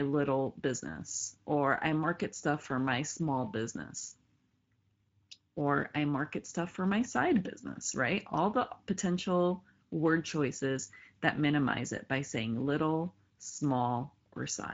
little business, or I market stuff for my small business, or I market stuff for my side business, right? All the potential word choices that minimize it by saying little, small, or side.